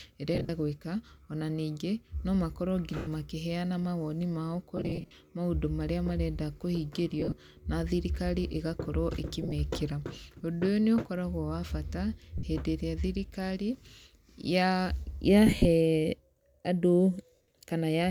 ĩrenda gwĩka. Ona ningĩ no makorwo ngina makĩheana mawoni mao kũrĩ maũndũ marĩa marenda kũhingĩrio na thirikari ĩgakorwo ĩkĩmekĩra. Ũndũ ũyũ nĩ ũkoragwo wa bata hĩndĩ ĩrĩa thirikari yahe andũ kana yahe